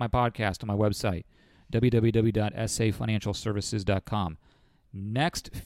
my podcast on my website, www.safinancialservices.com. Next